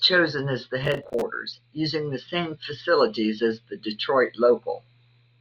chosen as the headquarters, using the same facilities as the Detroit local.